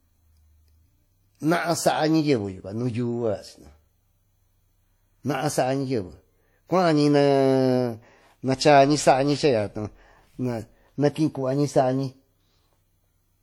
naá saa ñayeve nu yuú yucua naa chaañi saañi. Nakiy cuañi saañi